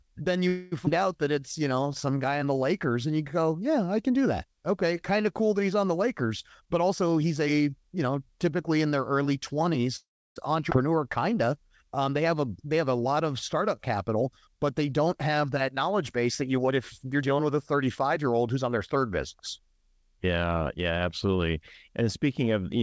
then you find out that it's, you know, some guy in the Lakers and you go, "Yeah, I can do that." Okay, kind of cool that he's on the Lakers, but also he's a, you know, typically in their early 20s entrepreneur kinda um, they have a they have a lot of startup capital, but they don't have that knowledge base that you would if you're dealing with a 35 year old who's on their third business. Yeah, yeah, absolutely. And speaking of you